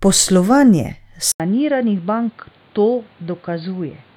Poslovanje saniranih bank to dokazuje.